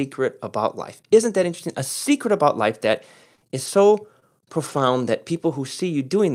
secret about life. Isn't that interesting? A secret about life that is so profound that people who see you doing